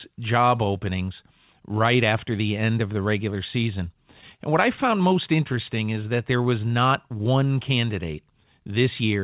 job openings right after the end of the regular season. And what I found most interesting is that there was not one candidate this year